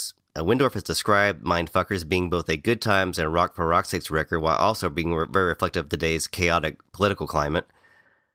Uh, Wyndorf has described Mindfuckers being both a good times and rock for rock's sakes record while also being re- very reflective of today's chaotic political climate.